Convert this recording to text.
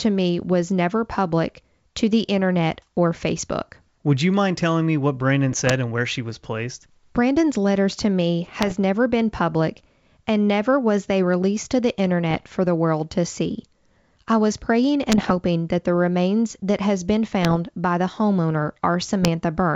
to me was never public to the internet or Facebook. Would you mind telling me what Brandon said and where she was placed? Brandon's letters to me has never been public and never was they released to the internet for the world to see. I was praying and hoping that the remains that has been found by the homeowner are Samantha